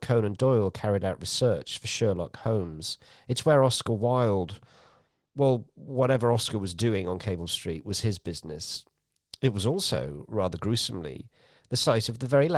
Conan Doyle carried out research for Sherlock Holmes. It's where Oscar Wilde well, whatever Oscar was doing on Cable Street was his business. It was also, rather gruesomely, the site of the very